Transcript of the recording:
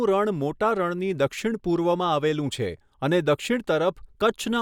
રણ મોટા રણની દક્ષિણપૂર્વમાં આવેલું છે અને દક્ષિણ તરફ કચ્છના